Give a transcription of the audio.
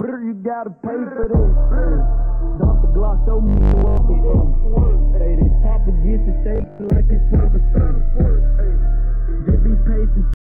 You gotta pay for this. Dump the Glock, show me it worth it. Hey, this top against it, shaking like it's proper.